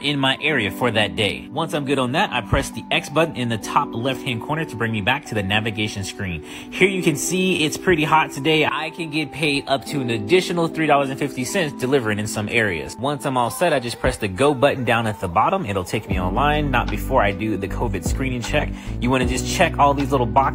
in my area for that day. Once I'm good on that, I press the X button in the top left-hand corner to bring me back to the navigation screen. Here you can see it's pretty hot today. I can get paid up to an additional $3.50 delivering in some areas. Once I'm all set, I just press the go button down at the bottom. It'll take me online, not before I do the COVID screening check. You wanna just check all these these little boxes